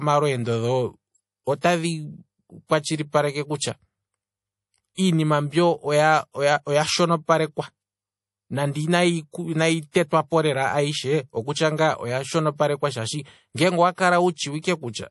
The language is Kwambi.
omalweendo dho otadhi kwatshilipaleke kutya, iinima mbyoo oya shono palekwa nande inayi tetwapo ayishe, ngeenge owa kala wu tshiwike kutya